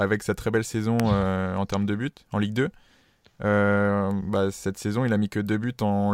sa très belle saison en termes de buts en Ligue 2. Bah, cette saison, il a mis que deux buts en